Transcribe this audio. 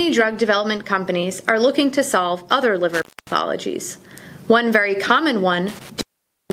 drug development companies are looking to solve other liver pathologies. One very common one, increasingly